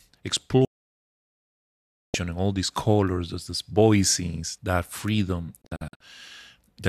explore and all these colors, those, those voicings, that freedom that that